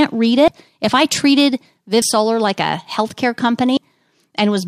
read it, if I treated Vivint Solar like a healthcare company and was